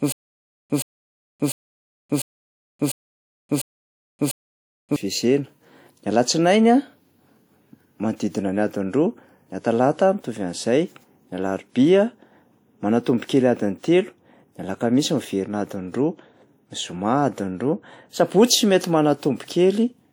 fivezivezena. Ny alatsinainy a manodidina ny adiny roa, ny atalata mitovy an'zay, ny alarobia manatombo kely adiny telo, ny alakamisy miverina adiny roa, ny zoma adiny roa, sabotsy mety manatombo kely